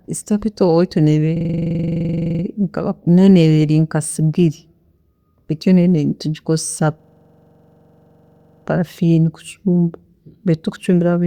Stove itwe oweitu neeba eriyo, nayo neeba eri nka sigiri baitu yo nitugikozesa na parafini kucumba, baitu titukucumbiraho